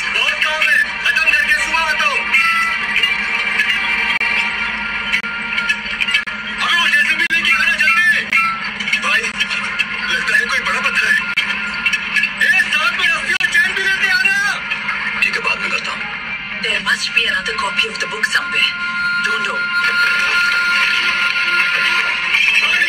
copy of the book somewhere. Don't know.